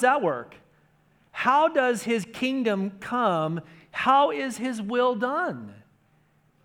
that work? How does his kingdom come? How is his will done?